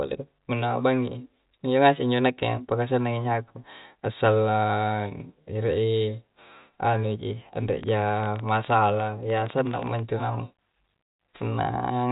palle do, munna bangi injo ngase injo na'ke pakasurna nyayohakko. Assalang ire ing anu ji andre'jaa masala ya sanna manjuna'u sunna